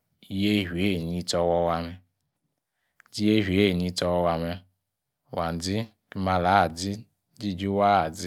yefia ‘yi ni yistsi owowa'yi wanzi ijiji wa'azi